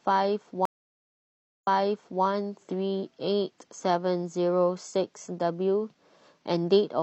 five one three eight seven zero six W and date